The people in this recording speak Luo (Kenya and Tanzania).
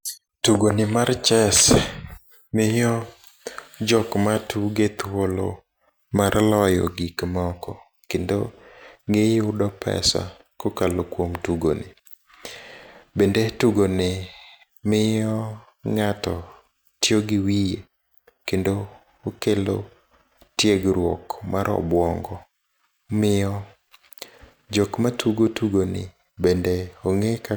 Tugoni mar chess miyo jok matuge thuolo mar loyo gikmoko, kendo giyudo pesa kokalo kuom tugoni. Bende tugoni miyo ng'ato tiyogi wiye, kendo okelo tiegruok mar obuongo. Miyo jokma tugo tugoni bende ong'e